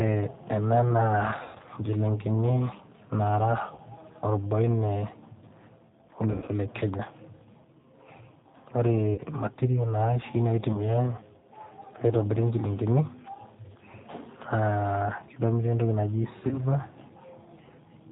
ena naa inchilingini naara orbaine olosho le kenya ore material naa oshi naitumiae peitobiri inchilingini naa kitobiri entoki naji silver